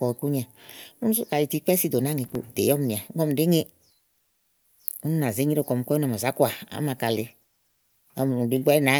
kɔ ikúnyèà úni sú kàyi ì tu ikpɛ́ si dò náa ŋè iku tèyá ɔ̀m nìà, ígbɔ ɔm ɖèé ŋe úni ú nà ze nyréwu ni kɔm za ƙɔà ámàka tèe. Ɔ́̀m ɖìigbo ɛɖí nàáa